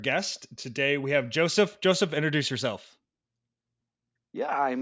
guest. Today we have Joseph. Joseph, introduce yourself. Yeah, I'm